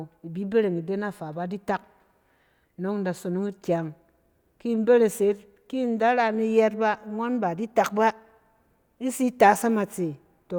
i bi bereng ide nafa bá, di tak, nɔng in da sonong yit kyang. Ki in berese yit, ki in da ra ne yɛt ba, ngɔn ba di tak ba, i tsi tas amatse,